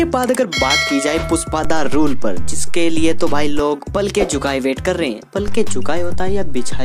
बाद अगर बात की जाए पुष्पादा रूल पर जिसके लिए तो भाई लोग पल के झुकाए वेट कर रहे हैं पल के झुकाए होता है या बिछाए